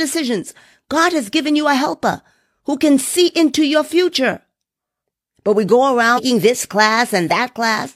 decisions. God has given you a helper who can see into your future. But we go around taking this class and that class,